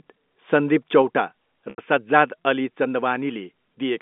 सन्दिप चौटा र सज्जाद अली चन्दवानीले दिएका